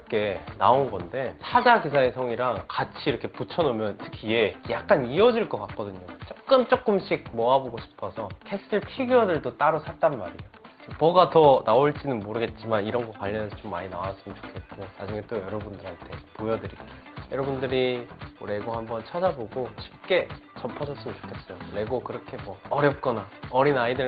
새롭게 나온 건데 사자 기사의 성이랑 같이 이렇게 붙여놓으면 특히 얘 약간 이어질 것 같거든요 조금 조금씩 모아보고 싶어서 캐슬 피규어들도 따로 샀단 말이에요 뭐가 더 나올지는 모르겠지만 이런 거 관련해서 좀 많이 나왔으면 좋겠고 나중에 또 여러분들한테 보여드릴게요 여러분들이 뭐 레고 한번 찾아보고 쉽게 접하셨으면 좋겠어요 레고 그렇게 뭐 어렵거나 어린 아이들만